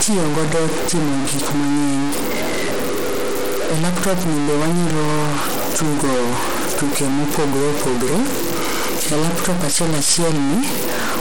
itiyo godo timo gik mang'eny. E laptop ni bende wanyalo tugo tuke mopogore opogore. E laptop achiel achiel ni